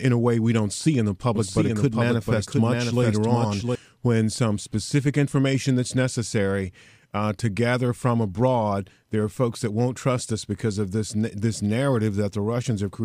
in a way we don't see in the public, but it could manifest much later on when some specific information that's necessary uh, to gather from abroad. There are folks that won't trust us because of this this narrative that the Russians have